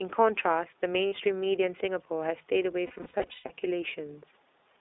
in contrast the mainstream media Singapore has stayed away from such speculation